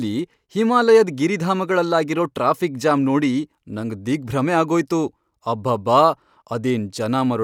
ಹಿಮಾಲಯದ್ ಗಿರಿಧಾಮಗಳಲ್ಲಾಗಿರೋ traffic jam ನೋಡಿ ನಂಗ್ ದಿಗ್ಭ್ರಮೆ ಆಗೋಯ್ತು. ಅಬ್ಬಬ್ಬಾ! ಅದೇನ್ ಜನ